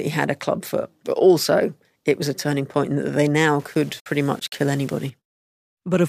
he had a club foot, but also it was a turning point in that they now could pretty much kill anybody. But of